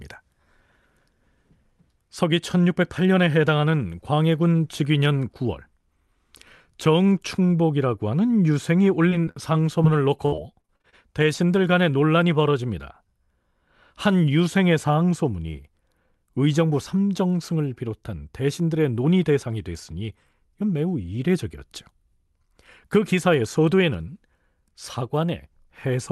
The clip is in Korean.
서기 1608년에 해당하는 광해군 즉위년 9월 정충복이라고 하는 유생이 올린 상소문을 놓고 대신들 간에 논란이 벌어집니다. 한 유생의 상소문이 의정부 삼정승을 비롯한 대신들의 논의 대상이 됐으니 매우 이례적이었죠. 그 기사의 서두에는 사관의 해설이